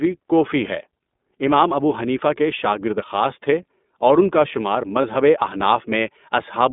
کوفی ہے، امام Abu Hanifa کے شاگرد خاص تھے اوران کا شمار مذہبِ احناف میں اصحابُ